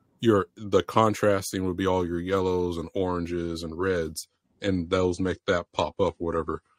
your the contrasting would be all your yellows and oranges and reds, and those make that pop up or whatever.